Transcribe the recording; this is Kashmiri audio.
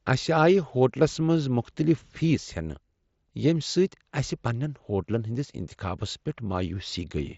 اسہ آیہ ہوٹلس منٛز مختلف فیس ہینہٕ، ییٚمہ سۭتۍ اسہِ پننین ہوٹلن ہنٛدس انتخابس پیٹھ مایوسی گیہ ۔